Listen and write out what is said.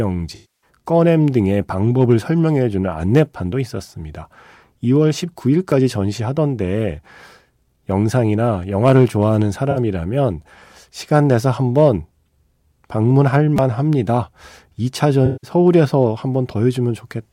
일시정지, 꺼냄 등의 방법을 설명해주는 안내판도 있었습니다. 2월 19일까지 전시하던데 영상이나 영화를 좋아하는 사람이라면 시간 내서 한번 방문할 만 합니다. 2차 전시 서울에서 한번 더 해주면 좋겠다는